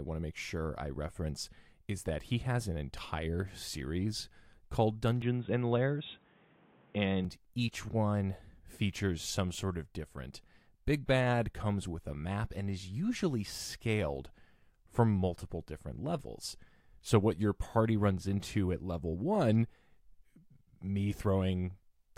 want to make sure I reference is that he has an entire series called Dungeons and Lairs, and each one features some sort of different big bad, comes with a map, and is usually scaled from multiple different levels. So, what your party runs into at level one, me throwing